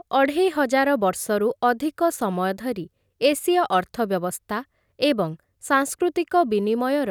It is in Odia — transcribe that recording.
ଅଢ଼େଇ ହଜାର ବର୍ଷରୁ ଅଧିକ ସମୟ ଧରି ଏସୀୟ ଅର୍ଥବ୍ୟବସ୍ଥା ଏବଂ ସାଂସ୍କୃତିକ ବିନିମୟର